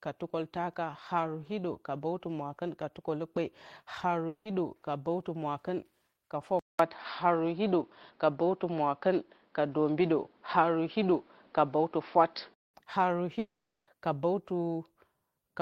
ka tukǝltaka haru hiɗǝ ka bǝwtǝ mwakɨn ka tukǝlukpe haru hiɗǝ ka bǝwtǝ mwakɨn ka fwafwat haru hiɗǝ ka bǝwtǝ mwakɨn ka dombido haru hiɗǝ ka bǝwtǝ fwat haru ka